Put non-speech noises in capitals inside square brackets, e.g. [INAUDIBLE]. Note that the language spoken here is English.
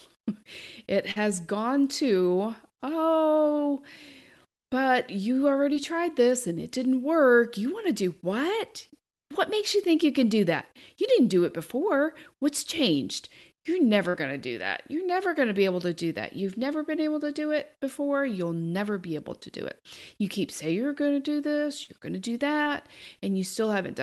[LAUGHS] it has gone to, oh, but you already tried this and it didn't work. You want to do what? What makes you think you can do that? You didn't do it before. What's changed? You're never going to do that. You're never going to be able to do that. You've never been able to do it before. You'll never be able to do it. You keep saying you're going to do this, you're going to do that, and you still haven't